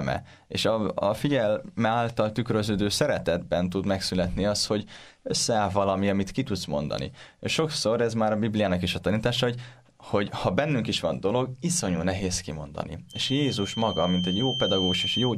és a, a figyelme által tükröződő szeretetben tud megszületni az, hogy összeáll valami, amit ki tudsz mondani. És sokszor ez már a Bibliának is a tanítása, hogy hogy ha bennünk is van dolog, iszonyú nehéz kimondani. És Jézus maga, mint egy jó pedagógus és jó